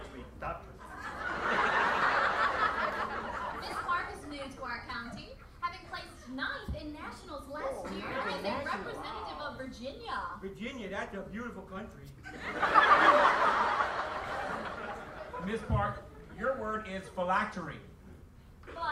Virginia. Virginia, that's a beautiful country. Miss Park, your word is phylactery.